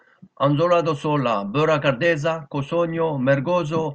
Anzola d'Ossola, Beura-Cardezza, Cossogno, Mergozzo,